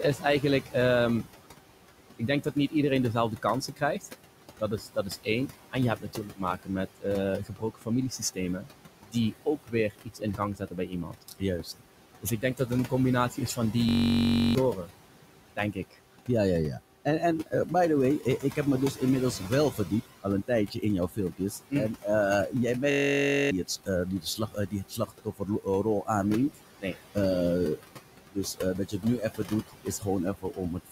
is eigenlijk, ehm, ik denk dat niet iedereen dezelfde kansen krijgt. Dat is, dat is één. En je hebt natuurlijk maken met eh, gebroken familiesystemen, die ook weer iets in gang zetten bij iemand. Juist. Dus ik denk dat het een combinatie is van die, factoren denk ik. Ja, ja, ja. En, en eh, by the way, eh, ik heb me dus inmiddels wel verdiept, al een tijdje, in jouw filmpjes. Mm. En eh, jij bent die het, die de slag, die het slachtofferrol aanneemt. Nee. dus dat je het nu even doet, is gewoon even om het